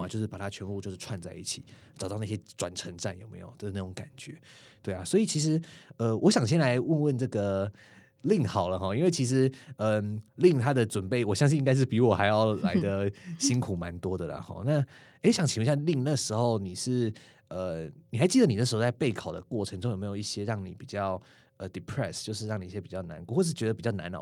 就是把它全部就是串在一起，找到那些转乘站有没有的那种感觉？对啊，所以其实呃，我想先来问问这个。令好了哈，因为其实，嗯，令他的准备，我相信应该是比我还要来的辛苦蛮多的啦哈。那，哎，想请问一下，令那时候你是，呃，你还记得你那时候在备考的过程中有没有一些让你比较呃 depress，就是让你一些比较难过或是觉得比较难熬